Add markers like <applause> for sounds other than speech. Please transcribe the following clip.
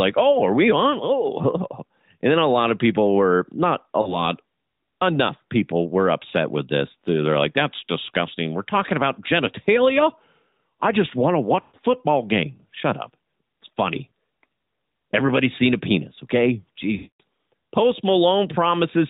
like, oh, are we on? <laughs> Oh. And then a lot of people were, not a lot, enough people were upset with this. They're like, that's disgusting. We're talking about genitalia? I just want to watch football game. Shut up. It's funny. Everybody's seen a penis, okay? Jesus. Post Malone promises